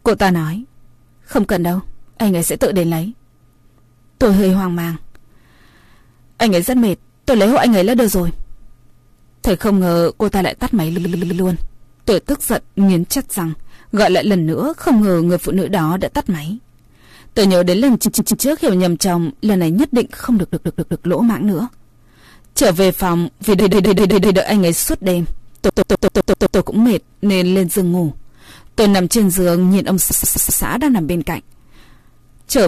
Cô ta nói. Không cần đâu, anh ấy sẽ tự đến lấy. Tôi hơi hoang mang. Anh ấy rất mệt, tôi lấy hộ anh ấy là được rồi. Thật không ngờ cô ta lại tắt máy luôn. Tôi tức giận, nghiến chặt rằng, gọi lại lần nữa, không ngờ người phụ nữ đó đã tắt máy. Tôi nhớ đến lần trước hiểu nhầm chồng, lần này nhất định không được lỗ mãng nữa. Trở về phòng vì đợi anh ấy suốt đêm, tôi cũng mệt nên lên giường ngủ. Tôi nằm trên giường nhìn ông xã đang nằm bên cạnh. Chở